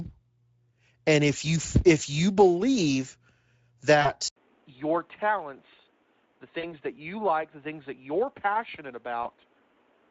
and if you if you believe that your talents the things that you like the things that you're passionate about